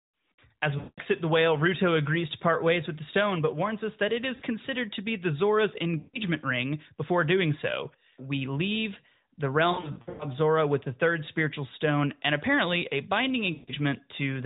As exit the whale, Ruto agrees to part ways with the stone, but warns us that it is considered to be the Zora's engagement ring before doing so. We leave the realm of the proud Zora with the third spiritual stone, and apparently a binding engagement to